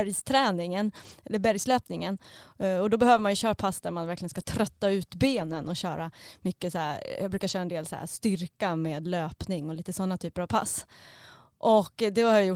bergsträningen, eller bergslöpningen. Eh, och då behöver man ju köra pass där man verkligen ska trötta ut benen och köra mycket så här, jag brukar köra en del så här styrka med löpning och lite sådana typer av pass. Och det har gjort